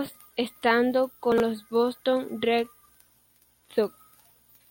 estando con los Boston Red Sox.